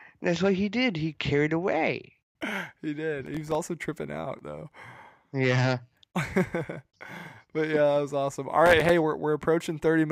That's what he did. He carried away. He did. He was also tripping out though. Yeah. but yeah, that was awesome. All right, hey, we're we're approaching 30